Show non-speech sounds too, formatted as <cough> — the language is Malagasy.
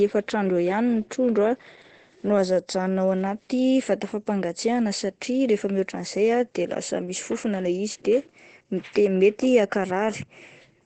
efatr'andro eo ihany ny trondro ah no azo ajanona anaty vata fampangatsiahina satria rehefa mihoatra an'izay ah de lasa misy fofona ilay izy <noise> de mety akarary